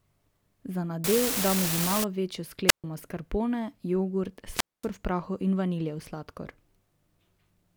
Za nadev damo v malo večjo skledo maskarpone, jogurt, v prahu in vaniljev sladkor.